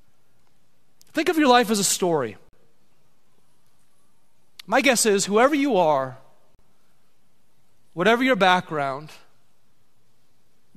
Think of your life as a story. My guess is whoever you are, whatever your background,